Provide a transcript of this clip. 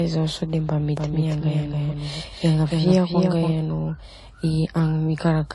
zaho sôde mba mety mi angay anô. Fa iangaviako angay anô i agn mikarakara